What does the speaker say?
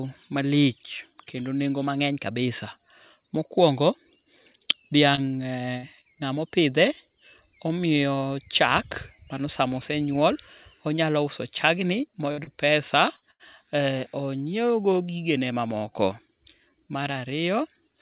malich kendo nengo mang'eny kabisa. Mokuongo dhiang' ng'amo pidhe omiyo chak. Mano samo ose nyuol. Onyalo uso chagni moyud pesa onyiew go gigene mamoko. Mar ariyo,